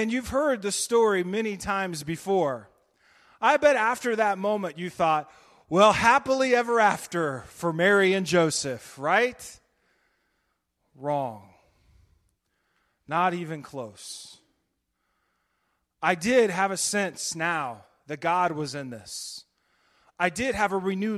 you've heard the story many times before, I bet after that moment you thought, well, happily ever after for Mary and Joseph, right? Wrong. Not even close. I did have a sense now that God was in this. I did have a renewed